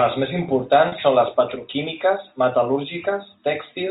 Les més importants són les petroquímiques, metal·lúrgiques, tèxtils,